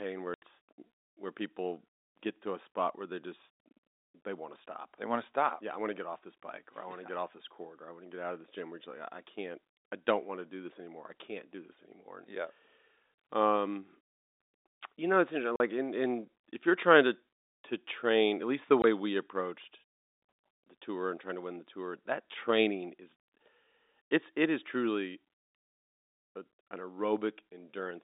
pain where it's where people get to a spot where they just they want to stop. They want to stop. Yeah, I want to get off this bike or I want to yeah. get off this cord or I want to get out of this gym where it's like I, can't I don't want to do this anymore. I can't do this anymore. And, yeah. Um you know it's interesting like in in if you're trying to to train at least the way we approached the tour and trying to win the tour, that training is it's it is truly a, an aerobic endurance